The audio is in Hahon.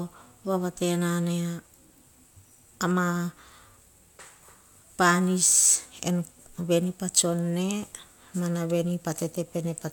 vavatena ama panis veni pa tsione mana vine patotopene veni po